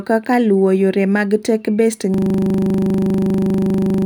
kak luo yore mag tech-based